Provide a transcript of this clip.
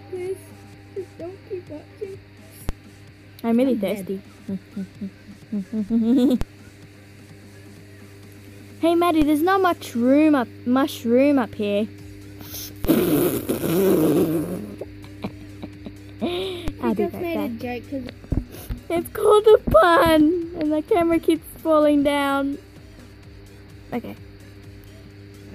this, just don't keep watching. I'm really I'm thirsty. hey Maddie, there's not much room up mushroom up here. I just made a joke because it's called a pun, and the camera keeps falling down. Okay.